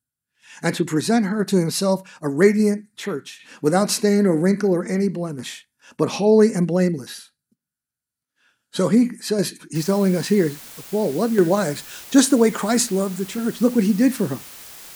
and to present her to himself a radiant church without stain or wrinkle or any blemish, but holy and blameless. So he says, he's telling us here, Paul, love your wives just the way Christ loved the church. Look what he did for her.